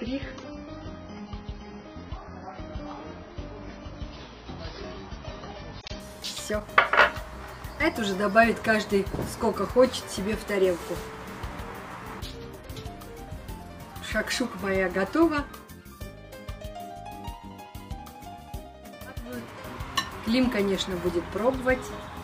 штрих – Все. А это уже добавит каждый сколько хочет себе в тарелку. Шакшук моя готова. Клим, конечно, будет пробовать.